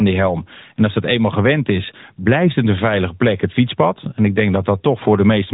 die helm. En als dat eenmaal gewend is, blijft het een veilige plek, het fietspad. En ik denk dat dat toch voor de meeste